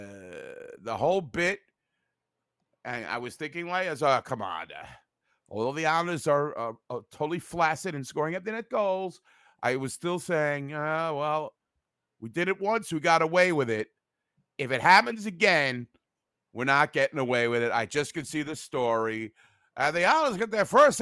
uh, the whole bit. And I was thinking, like, as oh, uh, come on. Uh, Although the Islanders are, are, are totally flaccid in scoring up the net goals, I was still saying, oh, well, we did it once. We got away with it. If it happens again, we're not getting away with it. I just could see the story. And the Islanders get their first